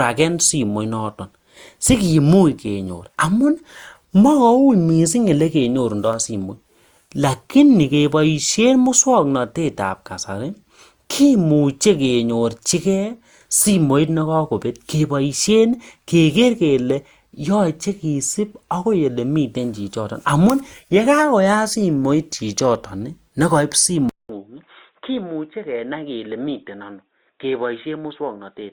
simoit noton sikumuch kenyor amun makuwui mising olekenyorundo somoit lakini kebaishen muswaknatet Nebo kasari kimuche kenyorchigei simoit nekakobet kebaishen kegere kele yache kesib akoi yelemi miten chichiton ak yekakoyat simoit chichiton nekaib simoit ngung kemuche Kenai Kole miten ano kebaishen muswaknatet